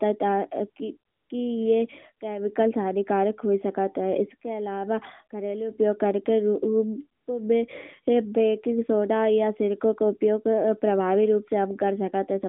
ताकि ये केमिकल हानिकारक हुई सकत है। इसके अलावा घरेलू उपयोग करके रूम मे बेकिंग सोडा या सिरको को उपयोग हम प्रभावी रूप से हम कर सकत है।